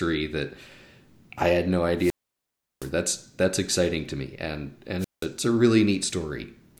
history that I had no idea That's that's exciting to me, and and it's a really neat story.